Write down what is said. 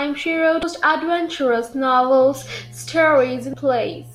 she wrote most adventurous novels, stories and plays.